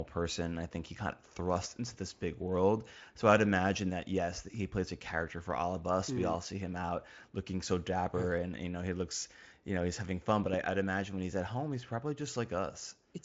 person. I think he kind of thrust into this big world. So I'd imagine that, yes, he plays a character for all of us. Mm. We all see him out looking so dapper and, you know, he looks, you know, he's having fun. But I, I'd imagine when he's at home, he's probably just like us. It's